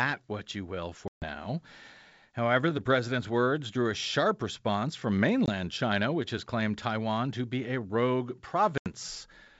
that what you will for now. However, the president's words drew a sharp response from mainland China, which has claimed Taiwan to be a rogue province